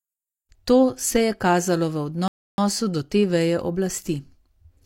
To se je kazalo v odnosu do te veje oblasti.